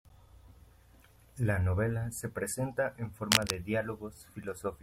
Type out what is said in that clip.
La novela se presenta en forma de diálogos filosóficos.